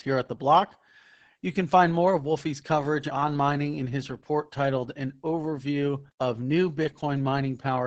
here at the Block. You can find more of Wolfie's coverage on mining in his report titled An Overview of New Bitcoin Mining Power